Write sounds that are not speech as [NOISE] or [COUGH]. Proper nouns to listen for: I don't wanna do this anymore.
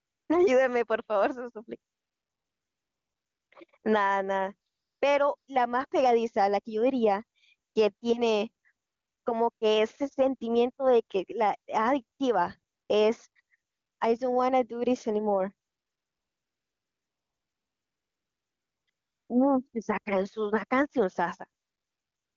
[LAUGHS] Ayúdame, por favor, se lo suplico. Nada, nada. Pero la más pegadiza, la que yo diría que tiene como que ese sentimiento de que la es adictiva es I don't wanna do this anymore. Uf, esa canción, una canción sasa.